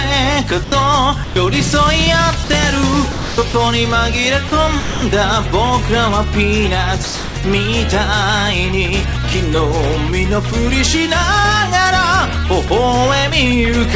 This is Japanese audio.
誰か寄り添い合ってるそこに紛れ込んだ僕らはピーナッみたいに昨の身のふりしながら微笑み浮